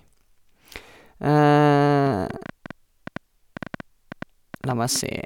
La meg se.